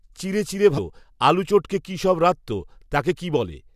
চিরে চিরে আলু চটকে কি সব রাঁধত, তাকে কি বলে